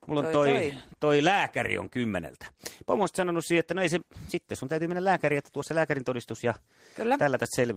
Mulla on toi, toi, toi lääkäri on kymmeneltä. Pomo on sanonut siihen, että no ei se, sitten sun täytyy mennä lääkäriin, että tuossa lääkärin todistus ja Kyllä. tällä tästä